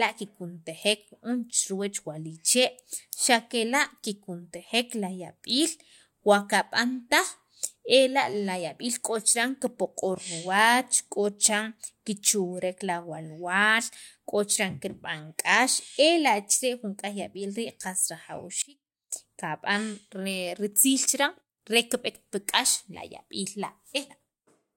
xa kela' kikuntajej la yab'iil wa kab'antaj ela' la yab'iil k'o chiran kipoq'or riwach k'o chiran kichuwrek la walwaal k'o chiran kirb'an k'ax rajawxiik kab'an utziil chiran re kib'ekt pi k'ax la yab'iil la'.